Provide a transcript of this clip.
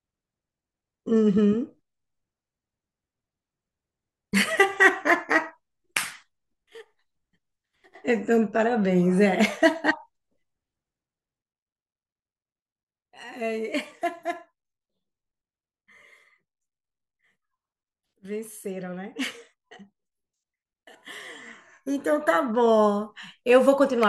Uhum. Então, parabéns, é. É, Venceram, né? Então tá bom. Eu vou continuar